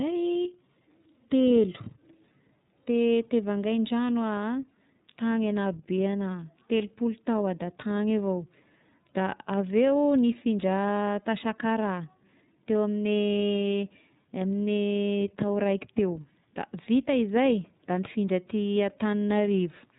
izay telo, te- teo Vangaindrano ah tagny nahabe agnà telopolo tao iah da tany avao, da avy eo nifindra ta Sakaraha teo amin'ny amin'ny tao raiky teo, da vita izay da nifindra aty Antananarivo